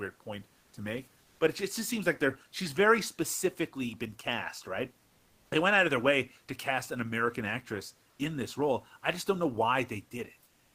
weird point to make, but it just, it just seems like they're she's very specifically been cast, right? They went out of their way to cast an American actress in this role. I just don't know why they did it.